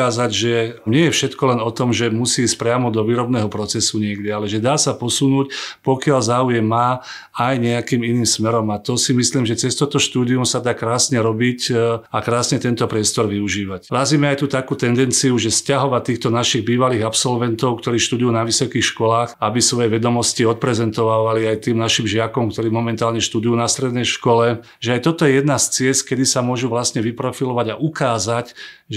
ukázať, že nie je všetko len o tom, že musí ísť priamo do výrobného procesu niekde, ale že dá sa posunúť, pokiaľ záujem má aj nejakým iným smerom. A to si myslím, že cez toto štúdium sa dá krásne robiť e, a krásne tento priestor využívať. Razíme aj tú takú tendenciu, že stiahovať týchto našich bývalých absolventov, ktorí študujú na vysokých školách, aby svoje vedomosti odprezentovali aj tým našim žiakom, ktorí momentálne študujú na strednej škole, že aj toto je jedna z ciest, kedy sa môžu vlastne vypracovať naprofilovať a ukázať, že